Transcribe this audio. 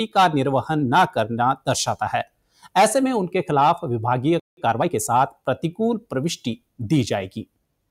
का निर्वहन न करना दर्शाता है ऐसे में उनके खिलाफ विभागीय कार्रवाई के साथ प्रतिकूल प्रविष्टि दी जाएगी